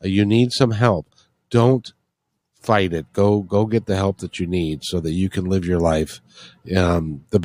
uh, you need some help, don't fight it. Go go get the help that you need so that you can live your life um, the